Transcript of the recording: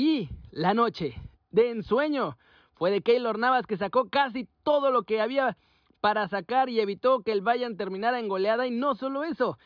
y la noche de ensueño fue de Keylor Navas que sacó casi todo lo que había para sacar y evitó que el Bayern terminara en goleada y no solo eso,